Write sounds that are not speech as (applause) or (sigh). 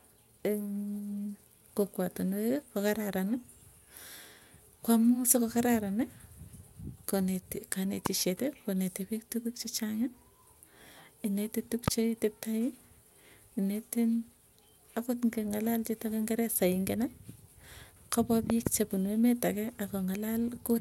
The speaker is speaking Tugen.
(hesitation) kokwatinweki kokararani amuu suko kararani kanetisyet koneti piik tukuuk chechang'i. Ineti tuuk cheiteptai, inetin akot nging'alal chito kingereza ingeni, kopwa piik chepunu emet akee akong'alal